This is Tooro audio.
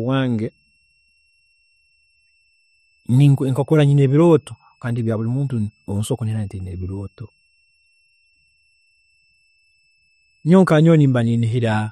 owange, nika nkakura nyine ebirooto kandi ebya buri muntu owu nsobola kunihira nti ayine ebirooto. Nyowe nkanyowe nimba niinihira